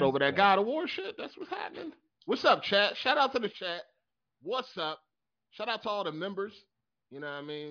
over that God of War shit? That's what's happening. What's up, chat? Shout out to the chat. What's up? Shout out to all the members. You know what I mean?